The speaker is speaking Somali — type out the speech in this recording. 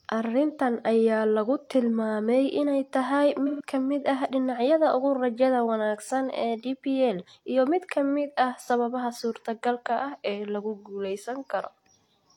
Arrintan ayaa lagu tilmaamay inay tahay ka mid ah dhinacyada ugu rajada wanaagsan ee DPL, iyo mid ka mid ah sababaha suurtagalka ah ee lagu guuleysan karo.